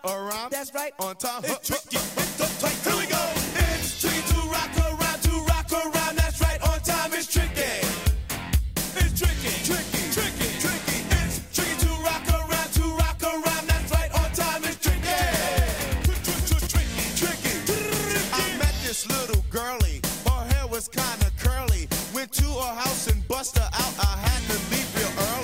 around. That's right. On time. It's tricky. It's the tight. Here we go. It's tricky to rock around, To rock around. That's right. On time. It's tricky. It's tricky. Tricky. Tricky. Tricky. It's tricky to rock a To rock a That's right. On time. It's tricky. Tricky. Tricky. I met this little girlie. Her hair was kinda curly. Went to her house and bust her out. I had to leave.